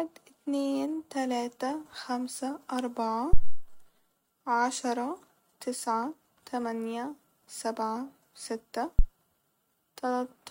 اتنين تلاتة خمسة أربعة عشرة تسعة تمانية سبعة ستة تلاتاشر